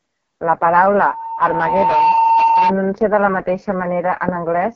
La paraula Harmagedon es pronuncia de la mateixa manera en anglès